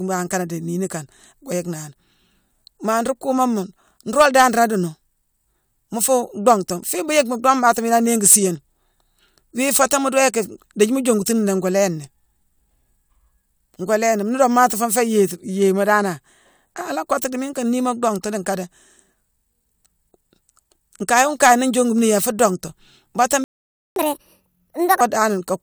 mbangh kane dii niini kane, goo yick nani. Maa nruu kuumama nroog la dan nraa duunu mu fuu dongtu. Fiine mu yick mu dongmaatima yaa niingisi yuune, wiifo téé muu doo yicki ndiithi mu jongutini nnéé ngoo lééni, ngoo lééni. Nii doodemaati fuune féé yééti- yééma danane, a ala kottu dii miine nkaa niima dongtu dii nkaada. Nkayo nkaye nii njongume ni yéé afu dongtu, baata mbiiri ndocka danane nkaa